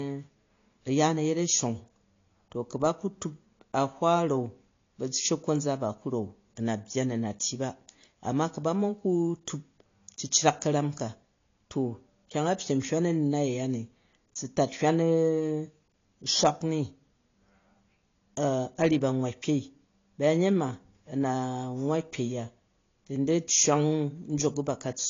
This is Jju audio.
ayaan a yet ashong. To ku ba kutup ahwa a rau̱ bashekkwot nʒa ba ku rau a na byyan, a na tyyi be, ama ku ba man ku tup cicak karamka to, kyang a pyyem hywan anunai aya ni su tat hywan swak ni a, a ryyi ba nwwa kpei bayanet ma a na nwwa kpei a dani di accwang nyok u ba qa tsuup